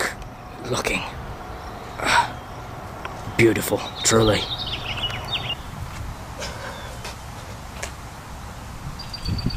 looking. Uh, Beautiful, truly.